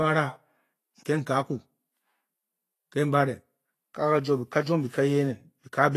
okagara nke kaa aku ke nbare kajuo bika eyen ke